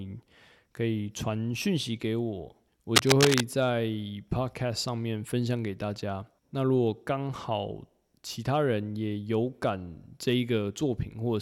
迎可以传讯息给我，我就会在 podcast 上面分享给大家。那如果刚好其他人也有感这一个作品，或者